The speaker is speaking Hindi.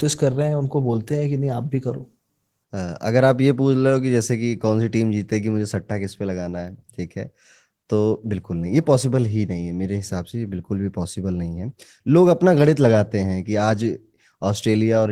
कर रहे हैं उनको बोलते हैं कि नहीं आप भी करो अगर आप ये पूछ रहे हो कि जैसे कि कौन सी टीम जीतेगी मुझे सट्टा किस पे लगाना है ठीक है तो बिल्कुल नहीं ये पॉसिबल ही नहीं है मेरे हिसाब से ये बिल्कुल भी पॉसिबल नहीं है लोग अपना गणित लगाते हैं कि आज ऑस्ट्रेलिया और